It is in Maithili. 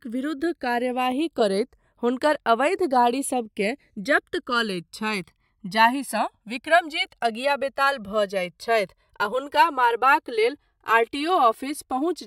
विरुद्ध कार्यवाही करैत हुनकर अवैध गाड़ी सबकेँ जब्त कऽ लैत छथि, जाहिसँ विक्रमजीत अगियाबेताल भऽ जाइत छथि आ हुनका मारबाक लेल आरटीओ आफिस पहुँचि